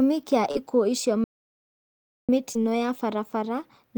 kia ikuũ icio mĩtino ya bara